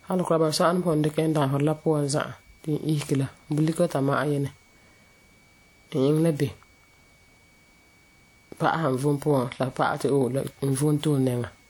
Hali basɛba kuraa ni dikɛ e mɛ dabeserɛ la puan za'a n ti n isege la, bulika ta ma'ɛ Yinɛ, n iŋɛ la bem, pa'asɛ n vom ti la pa'alɛ ti oom n vom tole nɛŋa.